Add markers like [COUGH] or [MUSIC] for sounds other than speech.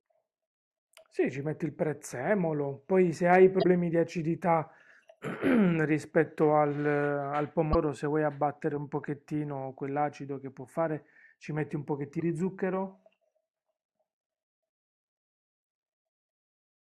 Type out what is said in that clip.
Sì, ci metti il prezzemolo, poi se hai problemi di acidità [CLEARS THROAT] rispetto al, al pomodoro, se vuoi abbattere un pochettino quell'acido che può fare, ci metti un pochettino di zucchero.